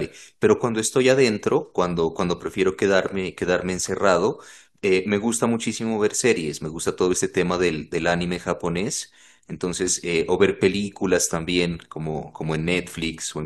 Pero cuando estoy adentro, cuando, cuando prefiero quedarme, quedarme encerrado, eh, me gusta muchísimo ver series, me gusta todo este tema del, del anime japonés. Entonces, eh, o ver películas también, como, como en Netflix o en